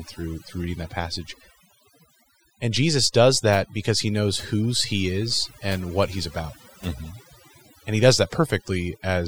through through reading that passage. And Jesus does that because he knows whose he is and what he's about, mm-hmm. and he does that perfectly as